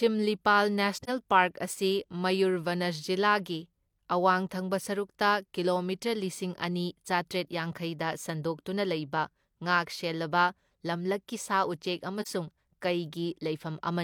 Simlipal national park ꯑꯁꯤ ꯃꯌꯨꯔꯚꯅꯖ ꯖꯤꯂꯥꯒꯤ ꯑꯋꯥꯡ ꯊꯪꯕ ꯁꯔꯨꯛꯇ ꯀꯤꯂꯣꯃꯤꯇꯔ ꯂꯤꯁꯤꯡ ꯑꯅꯤ ꯆꯥꯇ꯭ꯔꯦꯠ ꯌꯥꯡꯈꯩꯗ ꯁꯟꯗꯣꯛꯇꯨꯅ ꯂꯩꯕ ꯉꯥꯛ ꯁꯦꯜꯂꯕ ꯂꯝꯂꯛꯀꯤ ꯁꯥ ꯎꯆꯦꯛ ꯑꯃꯁꯨꯡ ꯀꯩꯒꯤ ꯂꯩꯐꯝ ꯑꯃꯅꯤ꯫